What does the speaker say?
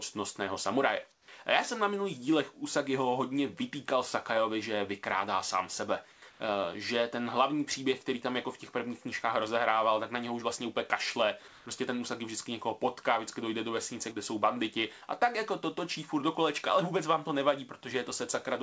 ctnostného samuraje. Já jsem na minulých dílech jeho hodně vytýkal Sakajovi, že vykrádá sám sebe. E, že ten hlavní příběh, který tam jako v těch prvních knižkách rozehrával, tak na něho už vlastně úplně kašle. Prostě ten Usagi vždycky někoho potká, vždycky dojde do vesnice, kde jsou banditi. A tak jako to točí furt do kolečka, ale vůbec vám to nevadí, protože je to se sakra